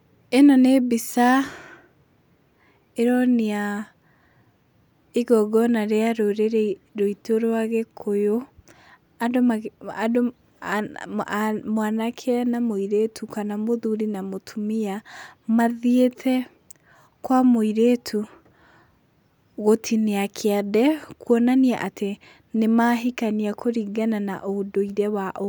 Ĩno nĩ mbica ĩronia igongona rĩa rũrĩrĩ ruitũ rwa gĩkũyũ, andũ andũ mwanake na mũirĩtu kana mũthuri na mũtumia, mathiĩte kwa mũirĩtu gũtinia kĩande, kwonania atĩ nĩmahikania kũringana na ũndũire wa